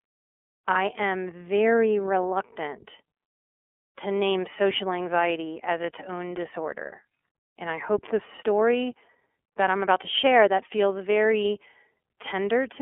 I am very reluctant to name social anxiety as its own disorder. And I hope the story that I'm about to share that feels very tender to